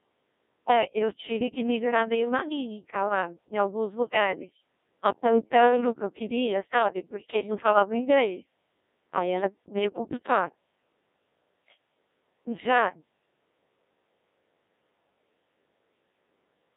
É, eu tive que me virar meio nanica lá, em alguns lugares, apontando o que eu queria, sabe? Porque eles não falavam inglês. Aí era meio complicado. Já,